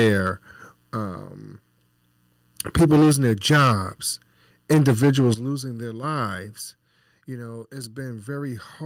there, um, people losing their jobs individuals losing their lives, you know, it's been very